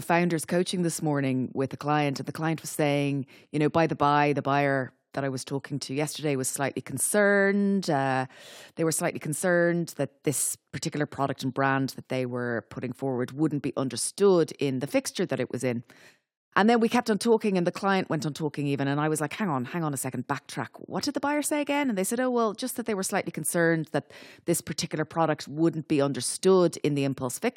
founders coaching this morning with a client, and the client was saying, you know, by the by, the buyer that I was talking to yesterday was slightly concerned. Uh, they were slightly concerned that this particular product and brand that they were putting forward wouldn't be understood in the fixture that it was in. And then we kept on talking, and the client went on talking even. And I was like, hang on, hang on a second, backtrack. What did the buyer say again? And they said, oh, well, just that they were slightly concerned that this particular product wouldn't be understood in the impulse